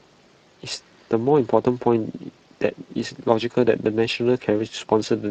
is the more important point that it's logical the the national carriers sponsor the